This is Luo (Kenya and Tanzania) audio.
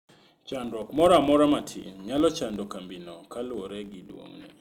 Chandruok moro amora matin nyalo chando kambi no ka luore gi duong'ne.